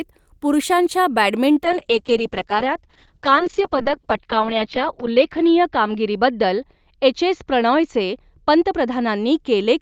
पुरुषांच्या बॅडमिंटन एकेरी प्रकारात कांस्यपदक पटकावण्याच्या उल्लेखनीय कामगिरीबद्दल एचएस प्रणॉयचे पंतप्रधानांनी केले